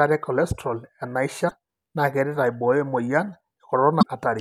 e cholosterol enaisha na keret aiboyo emoyian e coronary artery.